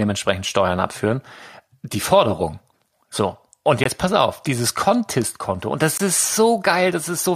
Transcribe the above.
dementsprechend Steuern abführen. Die Forderung. So. Und jetzt pass auf, dieses Contest-Konto. Und das ist so geil, das ist so